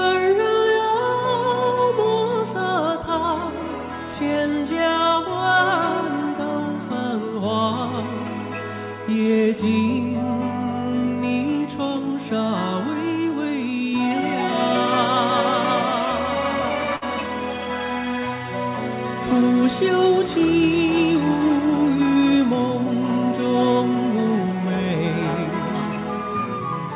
染了墨色烫，千家万都繁华，夜尽。拂袖起舞于梦中妩媚，